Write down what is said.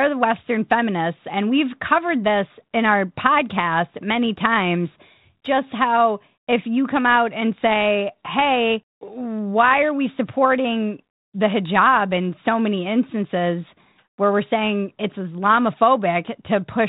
are the Western feminists? And we've covered this in our podcast many times, just how if you come out and say, hey, why are we supporting the hijab in so many instances where we're saying it's Islamophobic to push